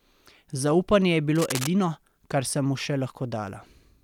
Zaupanje je bilo edino, kar sem mu še lahko dala.